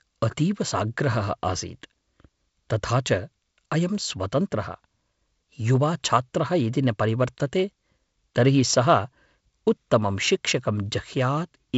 अतीव साग्रहः आसीत्, तथा च अयं स्वतन्त्रः, युवा छात्रः यदि न परिवर्तते तर्हि सः उत्तमं शिक्षकं जह्यात्